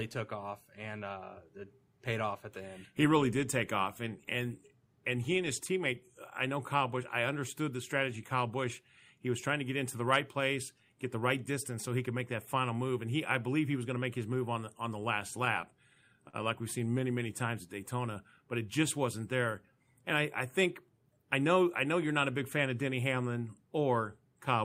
took off and uh, it paid off at the end. He really did take off, and and and he and his teammate. I know Kyle Busch. I understood the strategy. Kyle Busch. He was trying to get into the right place, get the right distance, so he could make that final move. And he, I believe, he was going to make his move on the, on the last lap, uh, like we've seen many many times at Daytona. But it just wasn't there. And I, I think I know I know you're not a big fan of Denny Hamlin or Kyle